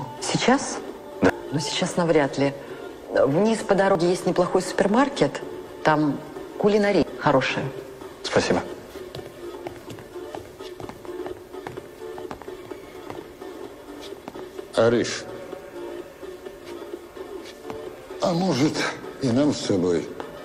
Сейчас? Да. Ну, сейчас навряд ли. Вниз по дороге есть неплохой супермаркет. Там кулинария хорошая. Спасибо. Арыш, а может, и нам с тобой